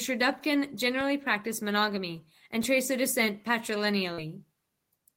Sherdukpen generally practice monogamy and trace their descent patrilineally.